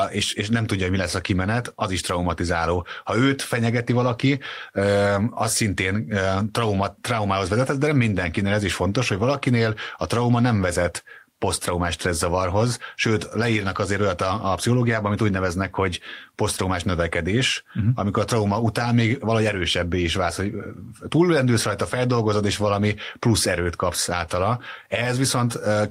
és, és nem tudja, hogy mi lesz a kimenet, az is traumatizáló. Ha őt fenyegeti valaki, az szintén trauma, traumához vezet, de nem mindenkinél, ez is fontos, hogy valakinél a trauma nem vezet posztraumás stresszavarhoz, sőt, leírnak azért olyat a, a pszichológiában, amit úgy neveznek, hogy posztraumás növekedés, uh-huh. amikor a trauma után még valahogy erősebbé is válsz, hogy túlrendülsz rajta, feldolgozod, és valami plusz erőt kapsz általa. Ehhez viszont